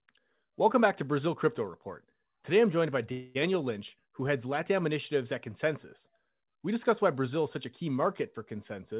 Welcome back to Brazil Crypto Report. Today I'm joined by Daniel Lynch, who heads LATAM initiatives at Consensys. We discuss why Brazil is such a key market for Consensys